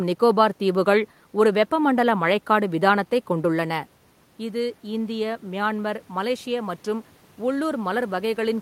நிக்கோபார் தீவுகள் ஒரு வெப்பமண்டல மழைக்காடு விதானத்தைக் கொண்டுள்ளன, இது இந்திய, மியான்மர், மலேசிய மற்றும் உள்ளூர் மலர் வகைகளின்